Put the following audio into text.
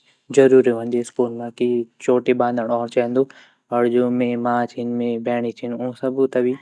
ज़रूरी वोन्दि स्कूल मा की स्कूल मा छोटी बानदण्ड औंद चैन्दु अर जू मेरी माँ ची अर मेरी बहन छिन ऊ सबू ते भी